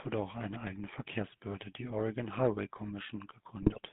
wurde auch eine eigene Verkehrsbehörde, die "Oregon Highway Commission", gegründet.